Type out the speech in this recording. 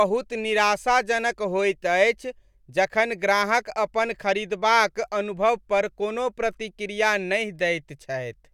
बहुत निराशाजनक होइत अछि जखन ग्राहक अपन खरीदबा क अनुभव पर कोनो प्रतिक्रिया नहि दैत छथि।